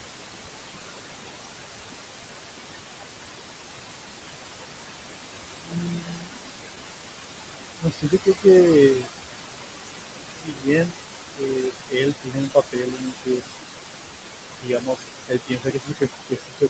Mm, no sé, yo creo que si bien eh, él tiene un papel en el que, digamos, él piensa que su, sacri- que su sacrificio